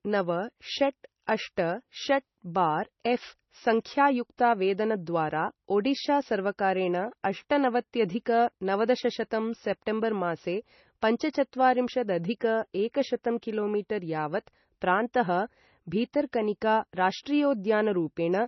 नव षट् अष्ट षट् बार् एफ् सङ्ख्यायुक्तावेदनद्वारा ओडिशा सर्वकारेण अष्टनवत्यधिक नवदशशतं सेप्टेम्बर् मासे पञ्चचत्वारिंशदधिक एकशतं किलोमीटर् यावत् प्रान्तः भितर्कनिका राष्ट्रियोद्यानरूपेण